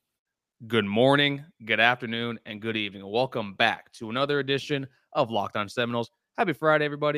Good morning, good afternoon, and good evening. Welcome back to another edition of Locked On Seminoles. Happy Friday, everybody.